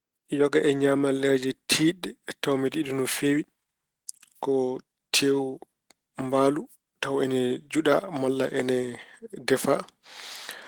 Yoga e ñaamalleeji tiiɗɗe tawa mbeɗa yiɗi no feewi ko teewu mbaalu tawa ine juɗa malla ine defa.,